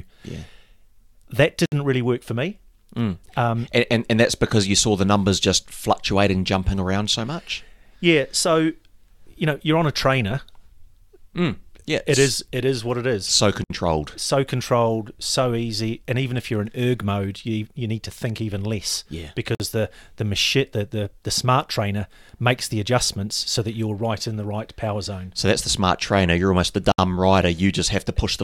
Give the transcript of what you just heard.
Yeah, that didn't really work for me. Mm. Um, and, and and that's because you saw the numbers just fluctuating, jumping around so much. Yeah, so you know, you're on a trainer. Mm. Yeah, it is. It is what it is. So controlled. So controlled. So easy. And even if you're in erg mode, you you need to think even less. Yeah. Because the the machine, the, the the smart trainer makes the adjustments so that you're right in the right power zone. So that's the smart trainer. You're almost the dumb rider. You just have to push the